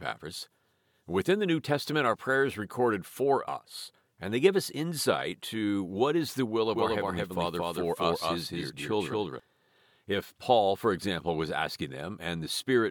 Epaphras. Within the New Testament, our prayers recorded for us, and they give us insight to what is the will of our Heavenly Father for us, His dear children. If Paul, for example, was asking them, and the Spirit